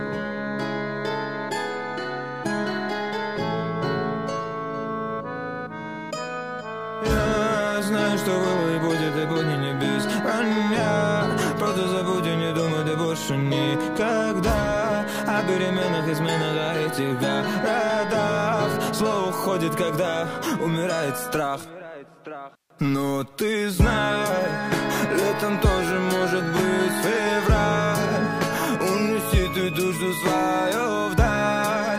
что было и будет, и будни не без меня Просто забудь и не думай ты больше никогда О переменах, изменах, о этих городах Слово уходит, когда умирает страх но ты знай, летом тоже может быть февраль